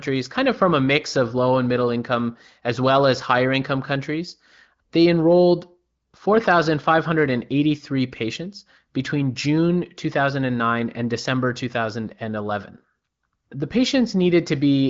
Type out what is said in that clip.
countries, kind of from a mix of low and middle income as well as higher income countries. They enrolled 4,583 patients between June 2009 and December 2011 the patients needed to be